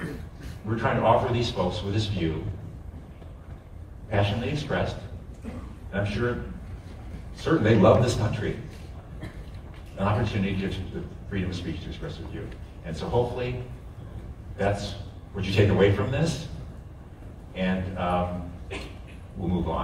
we're trying to offer these folks with this view, passionately expressed, and I'm sure, certain they love this country, an opportunity to the freedom of speech to express their view. And so hopefully that's what you take away from this. And um, we'll move on.